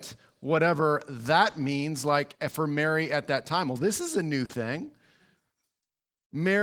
whatever that means, like eh, for Mary at that time. Well, this is a new thing. Mary